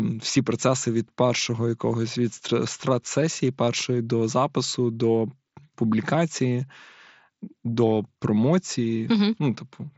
всі процеси від першого якогось від страт-сесії, першої до запису, до публікації, до промоції. Угу. Ну, типу,